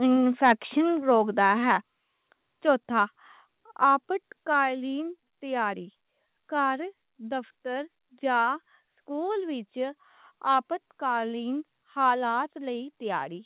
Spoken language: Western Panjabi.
انفیکشن روکدا ہے۔ چوٹھا، آفت کالین تیاری، کار، دفتر جا سکول وچ آفت کالین حالات لئی تیاری۔